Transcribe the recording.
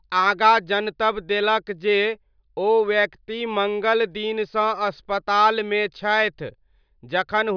आगाँ जनतब देलक जे ओ व्यक्ति मङ्गल दिनसँ अस्पतालमे छथि जखन